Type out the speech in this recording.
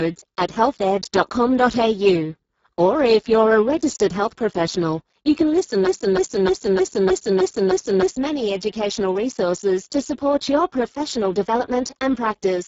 at healthed.com.au. Or if you're a registered health professional, you can listen many educational resources to support your professional development and practice.